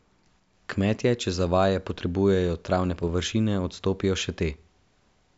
Kmetje, če za vaje potrebujejo travne površe, odstopijo še te.